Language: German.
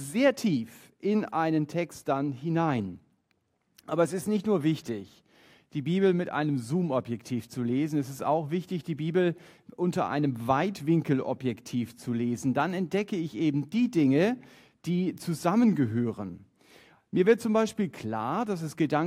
sehr tief in einen Text dann hinein. Aber es ist nicht nur wichtig, die Bibel mit einem Zoom-Objektiv zu lesen. Es ist auch wichtig, die Bibel unter einem Weitwinkelobjektiv zu lesen. Dann entdecke ich eben die Dinge, die zusammengehören. Mir wird zum Beispiel klar, dass es gedanklich